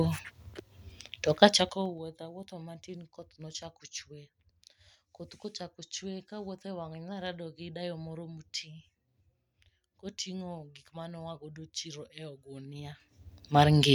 to ka achako wuoth, awuotho matin koh ne chako chwe. Koth kochako chwe kawuotho e yoo ne arado gi dayo moro moti koting'o gik mane oago e chiro koting'o ogunia mar